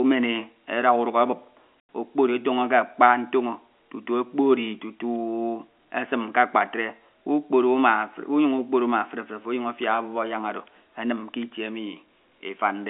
emen e ada uduk abup okpori oton o ke akpa ntoño okpori tutu esin ke akpatre unyuñ ukpori uma etun etun ofo afiak abup anyañ oro enim kitie emi atande